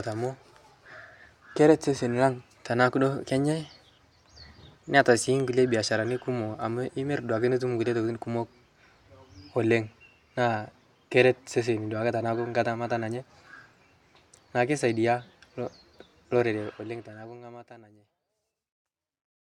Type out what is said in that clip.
amu keret seseni lang tanaaku duo kenyai niata sii nkulie biasharani kumo amu imir duake nitum nkulie tokitin kumok oleng naa keret seseni tanaaku duake nghamata nanyai naaku keisaidia lorere oleng tanaaku ngamata nanyai